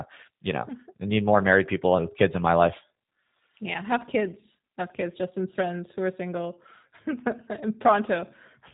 you know, I need more married people with kids in my life. Yeah, have kids, have kids. Justin's friends who are single, and pronto.